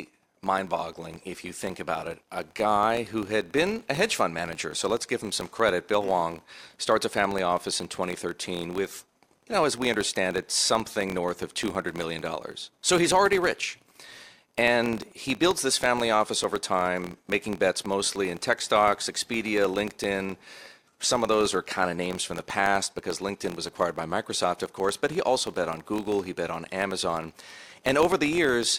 mind boggling if you think about it. A guy who had been a hedge fund manager, so let's give him some credit. Bill mm Hwang starts a family office in 2013 with, you know, as we understand it, something north of $200 million. So he's already rich. And he builds this family office over time, making bets mostly in tech stocks, Expedia, LinkedIn, some of those are kind of names from the past because LinkedIn was acquired by Microsoft, of course, but he also bet on Google, he bet on Amazon. And over the years,